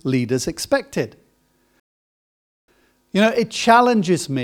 leaders expected. You know, it challenges